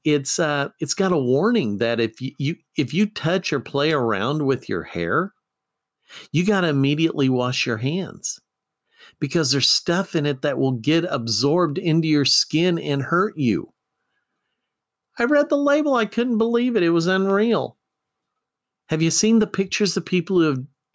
it's uh it's got a warning that if you, you if you touch or play around with your hair, you got to immediately wash your hands because there's stuff in it that will get absorbed into your skin and hurt you. I read the label, I couldn't believe it. It was unreal. Have you seen the pictures of people who have